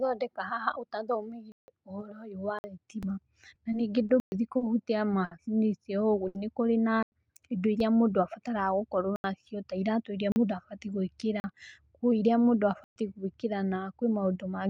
gũthondeka haha ũtathomeire ũhoro ũyũ wa thitima, na ningĩ ndũgĩthiĩ kũhutia macini icio oũguo, nĩ kũri na macini irĩa mũndũ abataraga gũkorwo nacio ta iratũ iria mũndũ abati gwĩkĩra, nguo iria mũndũ abatiĩ gwĩkĩra na kwĩ maũndũ mangĩ